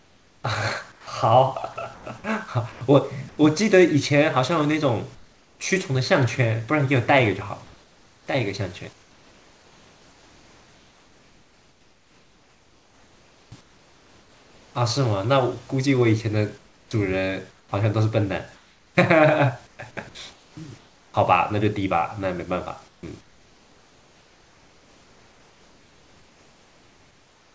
好，好，我我记得以前好像有那种驱虫的项圈，不然你给我带一个就好了，带一个项圈啊？是吗？那我估计我以前的主人好像都是笨蛋。好吧，那就低吧，那也没办法，嗯，